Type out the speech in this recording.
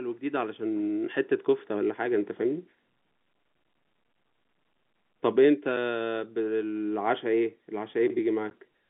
وجديد علشان حتة كفتة ولا حاجة انت فاهمني طب إيه انت بالعشاء ايه العشاء ايه بيجي معاك